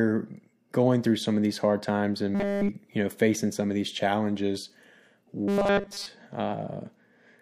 you're going through some of these hard times and maybe you know facing some of these challenges, what uh,